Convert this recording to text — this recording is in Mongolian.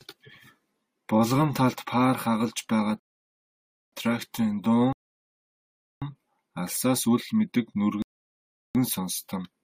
Булган талд паар хагалж байгаа тракторын дуун алсаас үл мэдэг нүргэн сонстоно.